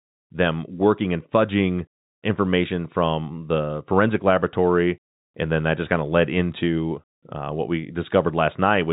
them working and fudging information from the forensic laboratory, and then that just kind of led into uh, what we discovered last night,